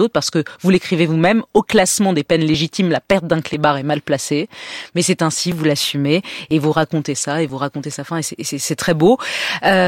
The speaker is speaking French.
autres, parce que vous l'écrivez vous-même, au classement des peines légitimes, la perte d'un clébard est mal placée, mais c'est ainsi, vous l'assumez, et vous racontez ça, et vous racontez sa fin, et c'est très beau.